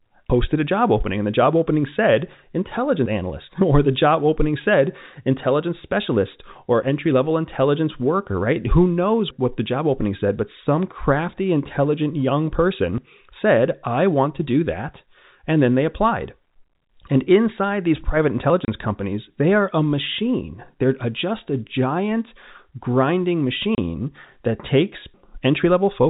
posted a job opening and the job opening said intelligence analyst or the job opening said intelligence specialist or entry level intelligence worker, right? Who knows what the job opening said, but some crafty, intelligent young person said, I want to do that. And then they applied. And inside these private intelligence companies, they are a machine. They're just a giant grinding machine that takes entry level folks